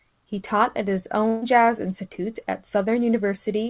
He taught at his own jazz institute at Southern University